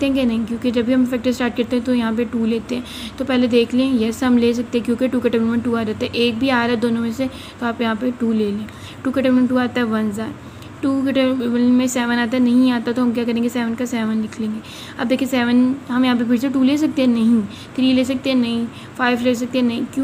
हैं कि नहीं क्योंकि जब भी हम फैक्टर स्टार्ट करते हैं तो यहाँ पे टू लेते हैं तो पहले देख लें येस हम ले सकते हैं क्योंकि टू का टेबल में टू आ जाता है एक भी आ रहा है दोनों में से तो आप यहाँ पे टू ले लें टू का टेबल में टू आता है वन ज़ार टू के टेबल में सेवन आता है नहीं आता तो हम क्या करेंगे सेवन का सेवन लिख लेंगे अब देखिए सेवन हम यहाँ पे फिर से टू ले सकते हैं नहीं थ्री ले सकते हैं नहीं फाइव ले सकते हैं नहीं क्यों